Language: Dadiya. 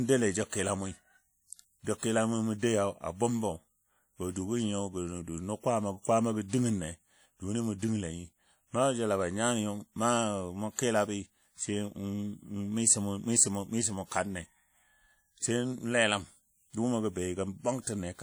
doule jə kila mʊi, jə kilamo mun douyo a bʊmbɔ. Tɔ jʊgo nyiyo nə Kwaamai kwaamagɔ dəngəle, jʊni mʊn dəngle nyi na jel a be nyaniyo na mu kɨlabi sai miso mu miso mu miso mu kanne. Sai n lelam kabə